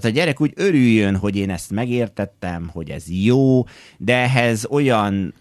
a gyerek úgy örüljön, hogy én ezt megértettem, hogy ez jó, de ehhez olyan